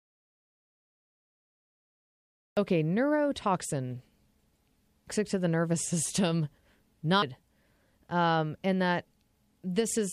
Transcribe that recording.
Okay, neurotoxin, toxic to the nervous system, not good. Um, and that this is,